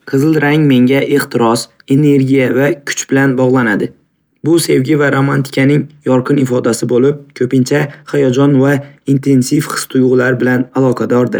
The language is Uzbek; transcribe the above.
Qizil rang menga ehtiros, energiya va kuch bilan bog‘lanadi. Bu sevgi va romantikaning yorqin ifodasi bo‘lib, ko‘pincha hayajon va intensiv his-tuyg‘ular bilan aloqadordir.